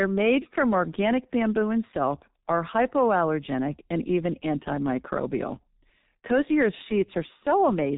made from organic bamboo and silk, are hypoallergenic, and even antimicrobial. Cozy Earth sheets are so